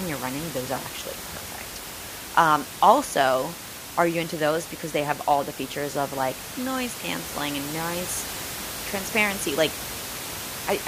when you're running those are actually perfect um also are you into those? Because they have all the features of like noise canceling and noise transparency. Like, I,